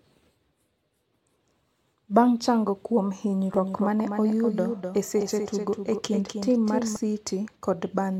bang' chango kuom hinyruok mane oyudo e seche tugo e kind tim mar City kod Burnley